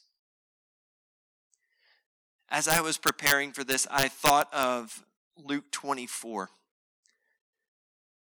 As I was preparing for this, I thought of Luke 24.